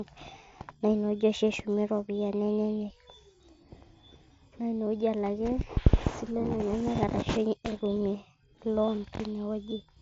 naa ine wueji oshi eshumie iropiyiani enyenyek naa ine wueji elakie isilen enyenak arashu etumie lon tine wueji.